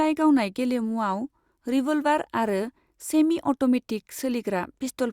गावनाय गेलेमुआव, रिभ'ल्भार आरो सेमि अट'मेटिक सोलिग्रा पिस्त'लफोरा